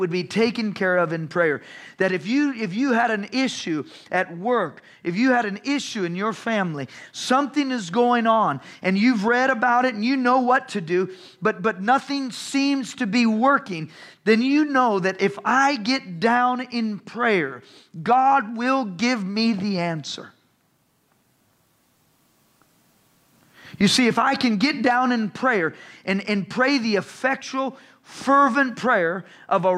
would be taken care of in prayer. That if you if you had an issue at work, if you had an issue in your family, something is going on, and you've read about it, and you know what to do, but but nothing seems to be working then you know that if I get down in prayer, God will give me the answer. You see, if I can get down in prayer and, and pray the effectual, fervent prayer of a